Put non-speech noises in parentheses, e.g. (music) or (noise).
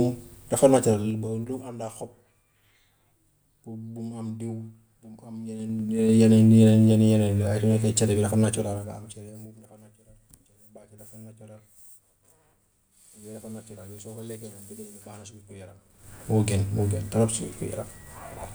dafa naturel ba lu am daal xob, pour bu mu am diw, bu mu ko am yeneen yeneen yeneen yeneen ay donte cere bi dafa naturel daal, cere mbuum dafa naturel, cere baase dafa naturel (noise) yooyu dafa naturel, (noise) yooyu soo ko lekkee (noise) nag dëgg-dëgg baax na si wér-gu-yaram, moo gën moo gën trop si wér-gu-yaram. (noise)